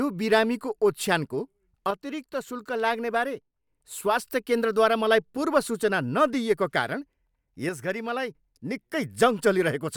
बिरामीको ओछ्यानको अतिरिक्त शूल्क लाग्नेबारे स्वास्थ्य केन्द्रद्वारा मलाई पूर्वसूचना नदिइएको कारण यस घरी मलाई निक्कै जङ् चलिरहेको छ।